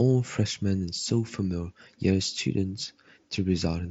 all freshman- and sophomore-year students to reside on